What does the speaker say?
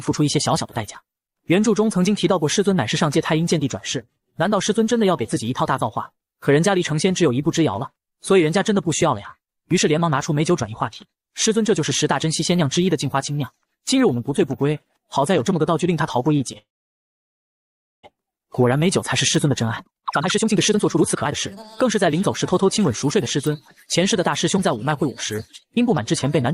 付出一些小小的代价。原著中曾经提到过，师尊乃是上界太阴剑帝转世。难道师尊真的要给自己一套大造化？可人家离成仙只有一步之遥了，所以人家真的不需要了呀。于是连忙拿出美酒转移话题。师尊，这就是十大珍稀仙酿之一的镜花清酿。今日我们不醉不归。好在有这么个道具令他逃过一劫。果然美酒才是师尊的真爱。反派师兄竟对师尊做出如此可爱的事，更是在临走时偷偷亲吻熟睡的师尊。前世的大师兄在五脉会武时，因不满之前被男